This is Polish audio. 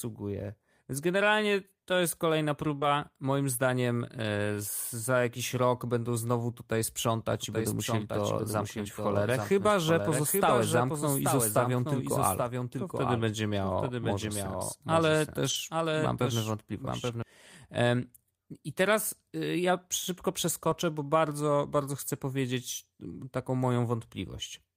obsługuje. Więc generalnie to jest kolejna próba. Moim zdaniem e, za jakiś rok będą znowu tutaj sprzątać i będą musieli to zamknąć w cholerę. Chyba, że pozostałe zamkną i zostawią tylko Alo. To wtedy będzie miało może sens. Ale też mam pewne wątpliwości. I teraz e, ja szybko przeskoczę, bo bardzo, bardzo chcę powiedzieć taką moją wątpliwość.